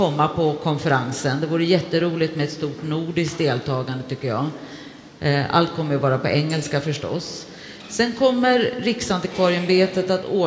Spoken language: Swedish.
komma på konferensen. Det vore jätteroligt med ett stort nordiskt deltagande tycker jag. Eh, allt kommer att vara på engelska förstås. Sen kommer Riksantikvarieämbetet att